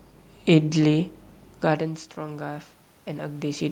Idili Garden Stroganoff and Agedashi Dofu